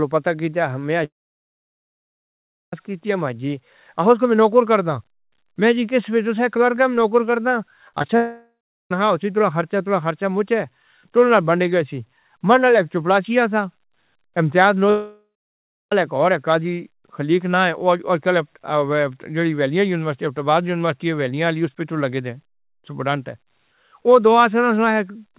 پتہ کیتا آہا، میں پاس کیتا جی آہا، اُس نوں میں نوکر کردا۔ میں جی کسے تُس اکّڑ کم نوکر کردا؟ اچّھا ناہا، اُسی تیرا خرچہ، تیرا خرچہ میں تُوں نے بانٹے گئے۔ سی مَنّے لائے کہ چپراسی حصہ امتیاز لودھی نالیک ہور اک قاضی خلیق نائیک تے تے کالے اے-بی-جی-ڈی والیا یونیورسٹی آف ٹپال یونیورسٹی والیا علی اُس پے تاں لگے دے سپرنٹ اے۔ او دو سال سُنا اے